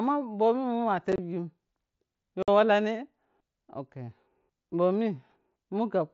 amma bomin moma topgin yo walane? Ok bomi ma